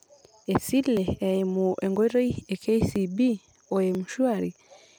esile eimu enkoitoi e kcb oe mshwari